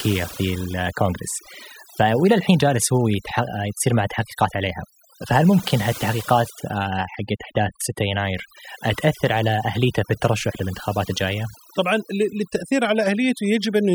في الكونغرس فإلى الحين جالس هو يتصير تصير معه تحقيقات عليها فهل ممكن هالتحقيقات آه، حقت أحداث 6 يناير تأثر على أهليته في الترشح للانتخابات الجاية؟ طبعا للتاثير على اهليته يجب انه